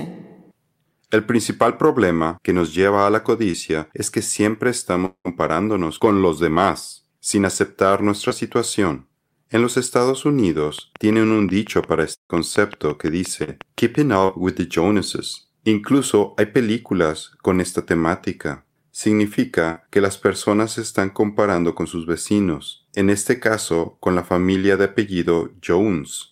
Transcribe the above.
El principal problema que nos lleva a la codicia es que siempre estamos comparándonos con los demás, sin aceptar nuestra situación. En los Estados Unidos tienen un dicho para este concepto que dice Keeping Up with the Joneses. Incluso hay películas con esta temática significa que las personas se están comparando con sus vecinos, en este caso con la familia de apellido Jones,